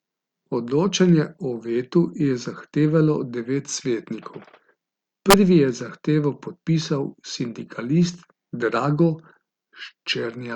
Odločanje o vetu je zahtevalo devet svetnikov, prvi je zahtevo podpisal sindikalist Drago Ščernjavič.